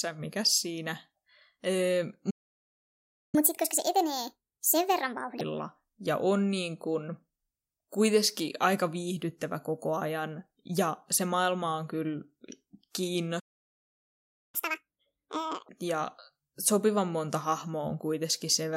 mikä siinä. Öö, Mutta sitten koska se etenee sen verran vauhdilla ja on niin kuin kuitenkin aika viihdyttävä koko ajan ja se maailma on kyllä kiinnostava öö, ja sopivan monta hahmoa on kuitenkin sen